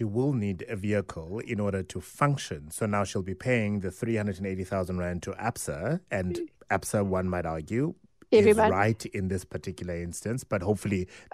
will need a vehicle in order to function. So now she'll be paying the 380,000 Rand to ABSA, and mm. ABSA, one might argue, Everybody. is right in this particular instance, but hopefully